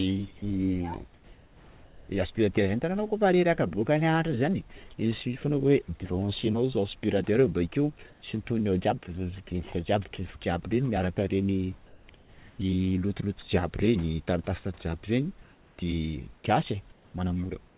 i aspiratera zany itanao kôfa reraka bôka nianatra zany? _x000D_ Il suffit fôna hoe: bransenao aspiratera io bakeo sintoniny ao jiaby vovobovoka jiaby, jofo jiaby reny, miaraka reny i lotoloto jiaby reny; taratasy tasy jiaby reny; de kiasy e! manamora.